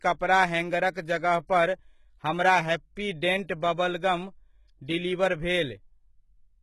कपड़ा हैङ्गरक जगहपर हमरा हैप्पी डेन्ट बबलगम डिलीवर भेल।